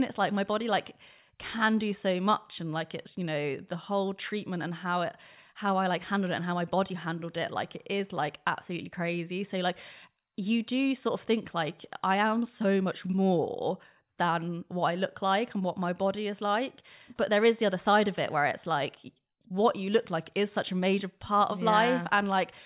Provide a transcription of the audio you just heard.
it's like my body like can do so much and like it's, you know, the whole treatment and how it how I like handled it and how my body handled it, like it is like absolutely crazy. So like you do sort of think like I am so much more than what I look like and what my body is like. But there is the other side of it where it's like what you look like is such a major part of yeah. life and like